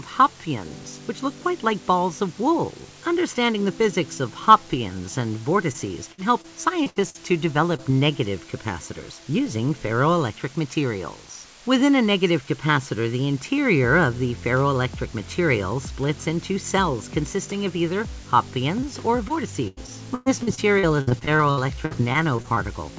Hopfians, which look quite like balls of wool. Understanding the physics of Hopfians and vortices can help scientists to develop negative capacitors using ferroelectric materials. Within a negative capacitor, the interior of the ferroelectric material splits into cells consisting of either Hopfians or vortices. When this material is a ferroelectric nanoparticle,